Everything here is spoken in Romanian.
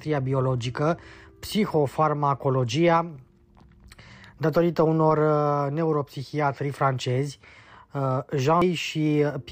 biologică, psihofarmacologia, datorită unor neuropsihiatri francezi, Jean Delay și